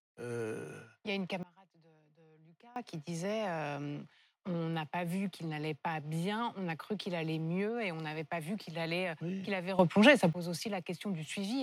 Euh, Il y a une camarade de, Lucas qui disait euh, on n'a pas vu qu'il n'allait pas bien, on a cru qu'il allait mieux et on n'avait pas vu qu'il allait euh, qu'il avait replongé. Ça pose aussi la question du suivi